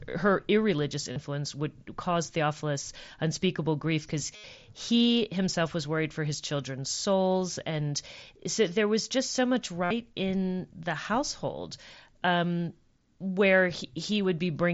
her irreligious influence, would cause Theophilus unspeakable grief because he himself was worried for his children's souls. And so there was just so much right in the household. Um, where he, he would be